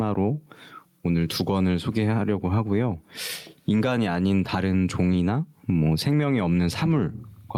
테마로 오늘 두 권을 소개하려고 하고요. 인간이 아닌 다른 종이나 뭐 생명이 없는 사물과